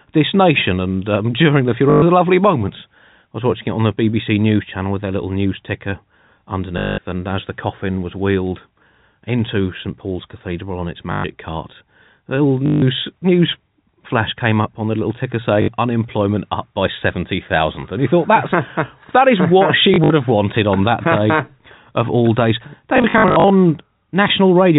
this nation, and um, during the funeral, there were lovely moments. I was watching it on the BBC News channel with their little news ticker underneath, and as the coffin was wheeled into St Paul's Cathedral on its magic cart, the little news news flash came up on the little ticker saying unemployment up by 70,000. And he thought that's that is what she would have wanted on that day of all days. David Cameron on national radio